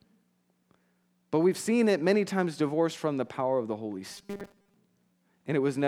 But we've seen it many times divorced from the power of the Holy Spirit. And it was